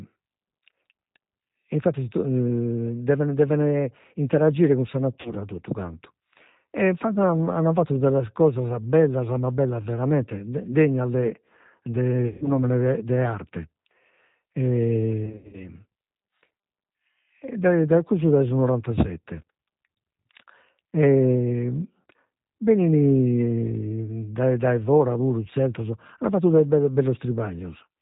e infattis deven deven interagire cun sa natura totu cantu, e an fattu de sas cosas bella ma bellas veramente, degnas de de nomene de de arte e dai dai custu dai su nonantasette, e benin dae fora puru zertos, an fattu bellos tripaglios